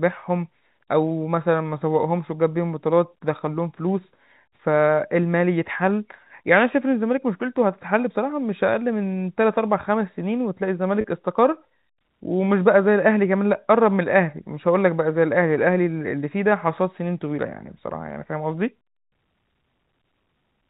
فيبيعهم أو مثلا ما سوقهمش وجاب بيهم بطولات دخلهم فلوس فالمالي يتحل يعني أنا شايف إن الزمالك مشكلته هتتحل بصراحة مش أقل من تلات أربع خمس سنين وتلاقي الزمالك استقر ومش بقى زي الأهلي كمان لأ قرب من الأهلي مش هقول لك بقى زي الأهلي الأهلي اللي فيه ده حصاد سنين طويلة يعني بصراحة يعني فاهم قصدي؟